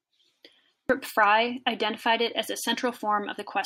Northrop Frye identified it as a central form of the quest